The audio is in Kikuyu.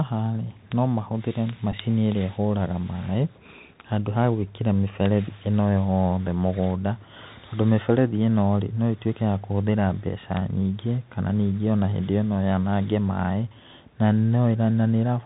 haha no mahũthĩre macini ĩrĩa ĩhũraga maaĩ handũ ha gwĩkĩra mĩberethi ĩno yothe mũgũnda, tondũ mĩberethi ĩno rĩ, no ĩtuĩke ya kũhũthĩra mbeca nyingĩ, kana ningĩ o na hĩndĩ ĩyo no yanange maaĩ, na nĩ